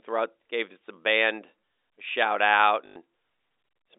throughout, gave us a band a shout out and some